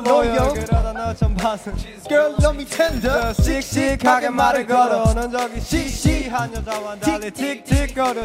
loyal 그러다 너참 봤음 Girl love me tender 어, 씩씩하게 말을 걸어 넌 저기 시시한 여자와 달리 틱틱거려